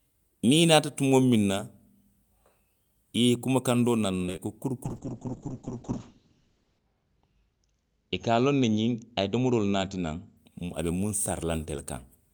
Niŋ i naata tumoo miŋ na. i ye kumakaŋ doo naati naŋ. i ko kuru kuru kuru, kuru kuru. i ka aloŋ ne ňiŋ, a ye domoroo le naati naŋ a be muŋ sari la ntelu kaŋ.